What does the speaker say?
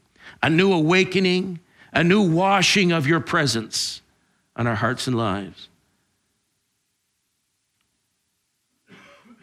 a new awakening, a new washing of your presence on our hearts and lives.